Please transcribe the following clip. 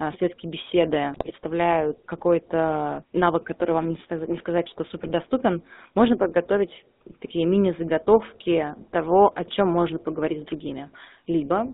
э, светские беседы представляют какой-то навык, который вам не сказать, что супер доступен, можно подготовить такие мини-заготовки того, о чем можно поговорить с другими. Либо